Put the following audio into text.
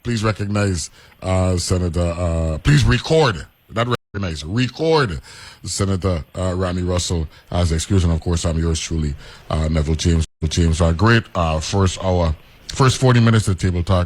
please recognize Senator, please record, not recognize, record Senator Rodney Russell as excused. And of course, I'm yours truly, Neville James. Uh, great first hour, first 40 minutes of table talk,